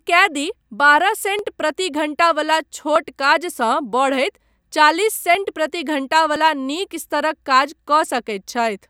कैदी बारह सेंट प्रति घण्टा बला छोट काजसँ बढ़ैत चालिस सेंट प्रति घण्टा बला नीक स्तरक काज कऽ सकैत छथि।